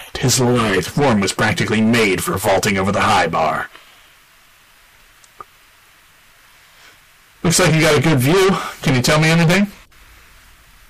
His lithe form was practically made for vaulting over the high bar. Looks like you got a good view. Can you tell me anything?